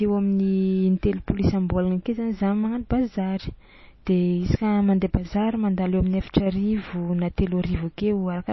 eo amin'ny intelopolo isam-bôlagna ake zany za magnano bazary de izy ka mandeha bazary mandalo eo amin'ny efatra arivo na telo arivo akeo arakaraka